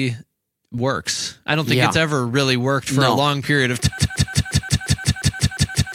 works. I don't think yeah. it's ever really worked for no. a long period of time.